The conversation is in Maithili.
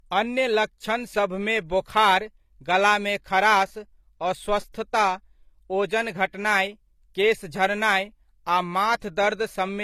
अन्य लक्षणसभमे बोखार, गलामे खराश, अस्वस्थता, ओजन घटनाइ, केस झड़नाइ, आ माथदर्द सम्मिलित